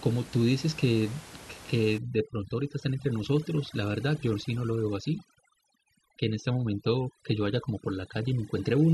Como tú dices que, que de pronto ahorita están entre nosotros, la verdad, yo sí no lo veo así. Que en este momento que yo vaya como por la calle y me encuentre uno,